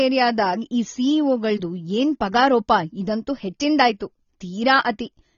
ಏರಿಯಾದಾಗ್ ಈ ಸಿ.ಇ.ಓ.ಗಳ್ದು ಏನ್ ಪಗಾರೋಪಾ ‌ಇದಂತೂ ಹೆಚ್ಚಿನ್ದಾಯ್ತು, ತೀರಾ ಅತಿ..